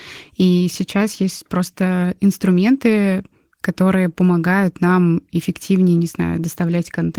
И сейчас есть просто инструменты, которые помогают нам эффективнее, не знаю, доставлять контент.